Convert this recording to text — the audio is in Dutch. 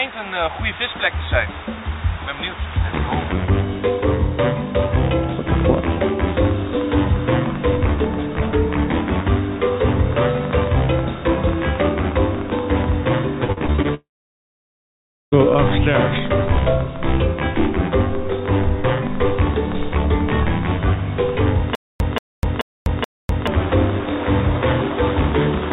een een eh, goede visplek te zijn. Ik ben benieuwd. go. Let's go upstairs.